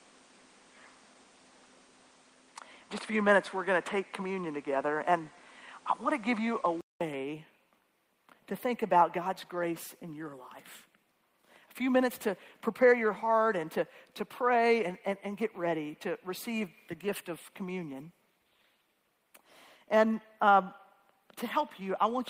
Just a few minutes, we're going to take communion together, and I want to give you a way to think about God's grace in your life. A few minutes to prepare your heart and to, to pray and, and, and get ready to receive the gift of communion. And um, to help you, I want